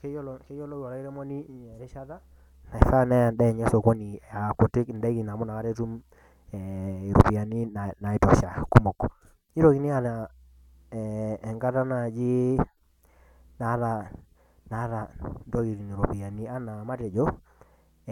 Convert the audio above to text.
keyiolou olairemoni erishata naifaa neyaa endaa enye sokoni amu kuti endaikin amu ina rishata etum iropiani naitosha kumok. Neitokini aataa naaji erishata naaji naata intokitin iropiani, anaa matejo,